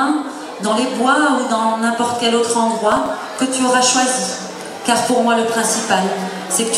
main, dans les bois ou dans n'importe quel autre endroit que tu auras choisi. Car pour moi, le principal, c'est que